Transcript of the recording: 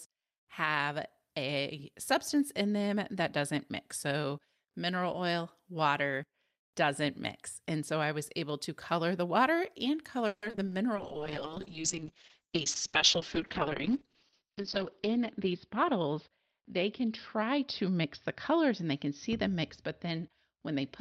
have a substance in them that doesn't mix. So, mineral oil, water doesn't mix. And so, I was able to color the water and color the mineral oil using a special food coloring. And so, in these bottles, they can try to mix the colors and they can see them mix, but then when they put